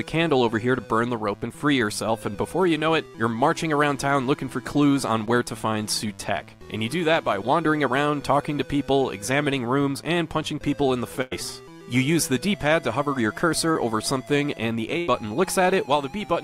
candle over here to burn the rope and free yourself, and before you know it, you're marching around town looking for clues on where to find Sutekh. And you do that by wandering around, talking to people, examining rooms, and punching people in the face. You use the D-pad to hover your cursor over something, and the A button looks at it, while the B button